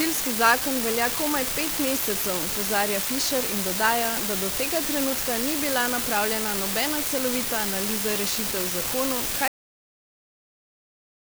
tožilski zakon velja komaj pet mesecev, opozarja Fišer in dodaja, da do tega trenutka ni bila napravljena nobena celovita analiza rešitev v zakonu, kaj